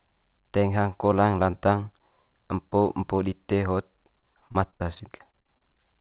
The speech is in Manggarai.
teing hang kolang latang empo empo dite hot mata sid ga.